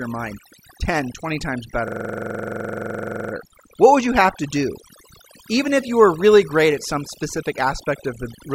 your mind 10, 20 times better? What would you have to do? Even if you are really great at some specific aspect of the real